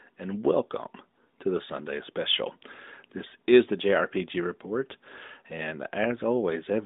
and welcome to the Sunday Special. This is the JRPG Report, and as always, every